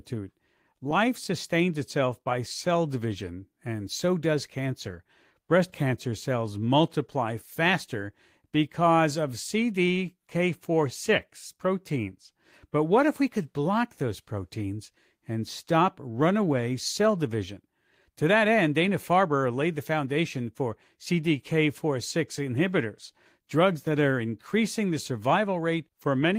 Life sustains itself by cell division, and so does cancer. Breast cancer cells multiply faster because of CDK46 proteins. But what if we could block those proteins and stop runaway cell division? To that end, Dana Farber laid the foundation for CDK46 inhibitors, drugs that are increasing the survival rate for many